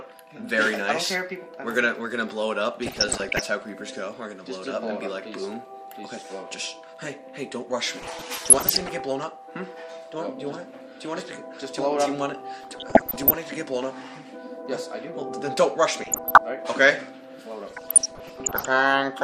Very nice. I don't care people. I we're gonna we're gonna blow it up because yeah. like that's how creepers go. We're gonna blow just it up blow and be up, like please. boom. Please okay. Just, just, hey hey don't rush me. You want this thing to get blown up? Hmm? Do you want, no, do you want it? Do you want it to just do blow do up? Do you want it? Do, uh, do, you want it to get blown up? Yes, I do. Well, then don't rush me. All right. Okay. Blow it up. Preparing for